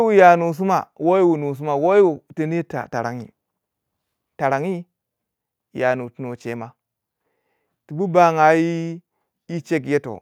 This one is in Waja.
wu ya nu sima, wo yiwu nu sima, wo yi wu teni ye ta tarangi ya nu tu no che ma, ti bu bangayi yi cheguyo to